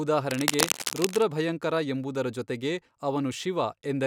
ಉದಾಹರಣೆಗೆ ರುದ್ರ ಭಯಂಕರ ಎಂಬುದರ ಜೊತೆಗೆ ಅವನು ಶಿವ ಎಂದರೆ